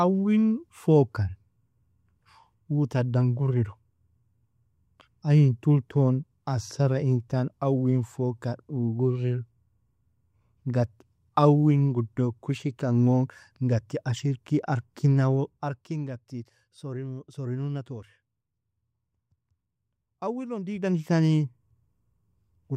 Awin fokan uu tadan guriru, aintulton asara intan awin fokan uu guriru gat awin gudok ushikan gon gati ashiriki arkin awi arkin gati sorin sorinuna tori, awinlon digdangikani